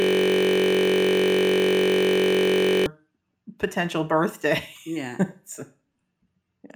your potential birthday. Yeah. so,